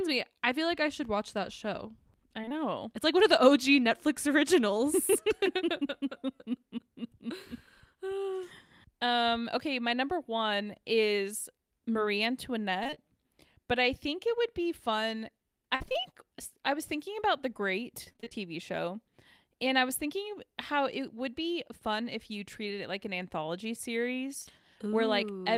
me, I feel like I should watch that show. I know. It's like one of the OG Netflix originals. Um, okay, my number one is Marie Antoinette, but I think it would be fun. I think I was thinking about The Great, the TV show, and I was thinking how it would be fun if you treated it like an anthology series Ooh. where like